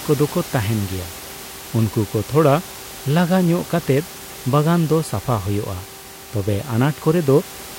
ᱠᱚᱫᱚ ᱠᱚ ᱛᱟᱦᱮᱱ ᱜᱮᱭᱟ ᱩᱝᱠᱩ ᱠᱚ ᱛᱷᱚᱲᱟ ᱞᱟᱜᱟ ᱧᱚᱜ ᱠᱟᱛᱮᱫ ᱵᱟᱜᱟᱱ ᱫᱚ ᱥᱟᱯᱷᱟ ᱦᱳᱭᱳᱜᱼᱟ, ᱛᱚᱵᱮ ᱟᱱᱟᱴ ᱠᱚᱨᱮ ᱫᱚ